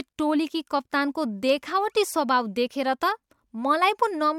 टोलीकी कप्तानको देखावटी स्वभाव देखेर त मलाई पो